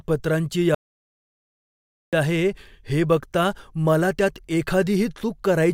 कागदपत्रांची आहे हे बघता, मला त्यात एखादीही चूक करायची